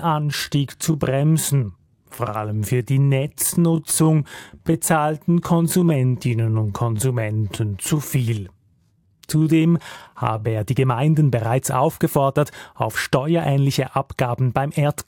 Anstieg zu bremsen. Vor allem für die Netznutzung bezahlten Konsumentinnen und Konsumenten zu viel. Zudem habe er die Gemeinden bereits aufgefordert, auf steuerähnliche Abgaben beim Erdgas